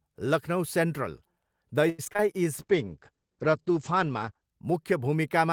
'Lucknow central', 'the sky is pink' र 'तुफान'मा मुख्य भूमिकामा